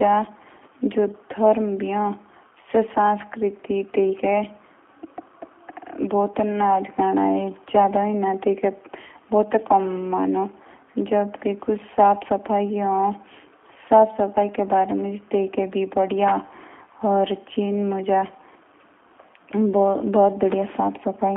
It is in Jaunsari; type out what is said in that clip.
जो मुझे धर्म भी ए। या इनको संस्कृति मुझ नच गाना ए। या मुझ में सफ़ाई भी बहुत बढ़िया ए।